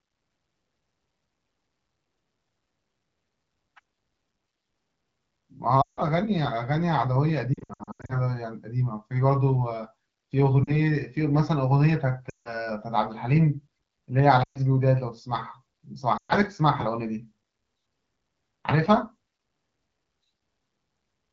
اه اغاني اغاني عدويه قديمه اغاني عدويه يعني قديمه في برضه آه، في اغنيه في مثلا اغنيه بتاعت بتاعت عبد الحليم اللي هي على حزب وداد لو تسمعها تسمعها عارف تسمعها الاغنيه دي عارفها